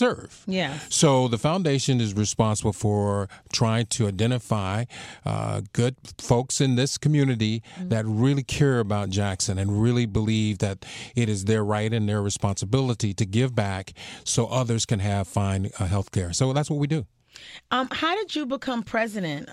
deserve. Yeah. So the foundation is responsible for trying to identify uh, good folks in this community mm-hmm. that really care about Jackson and really believe that it is their right and their responsibility to give back so others can have fine uh, health care. So that's what we do. Um, how did you become president